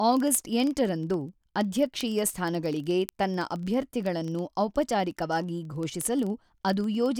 August ೮ರಂದು ಅಧ್ಯಕ್ಷೀಯ ಸ್ಥಾನಗಳಿಗೆ ತನ್ನ ಅಭ್ಯರ್ಥಿಗಳನ್ನು ಔಪಚಾರಿಕವಾಗಿ ಘೋಷಿಸಲು ಅದು